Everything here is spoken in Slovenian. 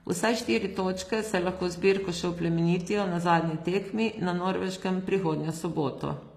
Vsaj štiri točke, saj lahko zbirko še oplemenitijo na zadnji tekmi na Norveškem prihodnjo soboto.